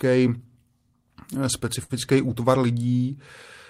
eh, specifický útvar lidí,